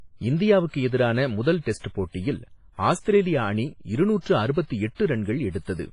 இந்தியாவுக்கு எதிரான முதல் டெஸ்ட் போட்டியில் ஆஸ்திரேலியா அணி இருநூற்று அறுபத்து எட்டு ரன்கள் எடுத்தது.